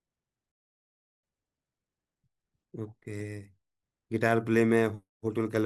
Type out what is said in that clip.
okay guitar play में hotel